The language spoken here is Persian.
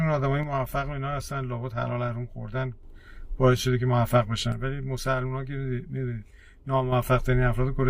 آدمای موفق و اینا هستن لابد حلال حروم خوردن باعث شده که موفق بشن ولی مسلمان ها که میدونید ناموفق ترین افراد کره